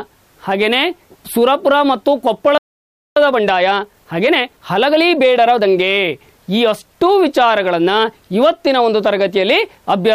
ಹಾಗೆಯೇ ಸುರಪುರ ಮತ್ತು ಕೊಪ್ಪಳದ ಬಂಡಾಯ ಹಾಗೆಯೇ ಹಲಗಲಿ ಬೇಡರ ದಂಗೆ ಈ ಅಷ್ಟು ವಿಚಾರಗಳನ್ನು ಇವತ್ತಿನ ಒಂದು ತರಗತಿಯಲ್ಲಿ ಅಭ್ಯಾಸ